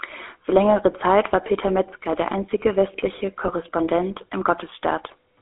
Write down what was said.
Für längere Zeit war Peter Mezger der einzige westliche Korrespondent im Gottesstaat.